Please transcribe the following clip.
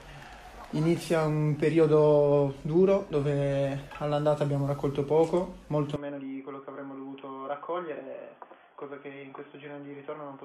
Inizia un periodo duro dove all'andata abbiamo raccolto poco, molto meno di quello che avremmo dovuto raccogliere, cosa che in questo giro di ritorno non